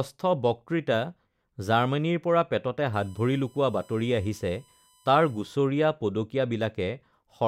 ৬ষ্ঠ বক্তৃতা জাৰ্মেনীৰপৰা পেটতে হাত ভৰি লুকুৱা বাতৰি আহিছে তাৰ গুচৰীয়া পদকীয়াবিলাকে